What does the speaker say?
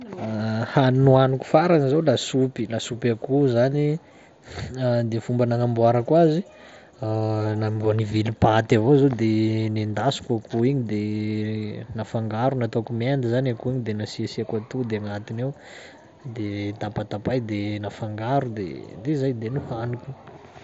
Hany nohoaniko farany zao lasopy- lasopy akoho zany de fomba nagnamborako azy namboa- nivily paty avao za de nendasiko akoho igny de nafangaro, nataoko mendy zany akoho igny de nasiasiako atody agnatiny ao, de tapatapay de nafangaro de de zay de nohaniko.